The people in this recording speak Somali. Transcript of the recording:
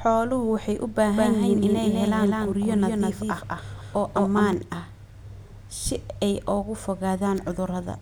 Xooluhu waxay u baahan yihiin inay helaan guryo nadiif ah oo ammaan ah si ay uga fogaadaan cudurrada.